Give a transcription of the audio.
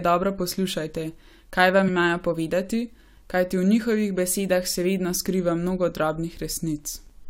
dobro poslušajte, kaj vam imajo povedati, kajti v njihovih besedah se vedno skriva mnogo drobnih resnic.